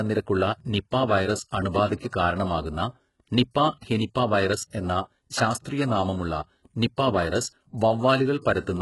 മരണനിരക്ക് ഉള്ള നിപാ വൈറസ് അണുബാധയ്ക്ക് കാരണമാകുന്ന, നിപാ ഹെനിപാവൈറസ് എന്ന ശാസ്ത്രീയ നാമമുള്ള നിപാ വൈറസ് വവ്വാലുകൾ പരത്തുന്ന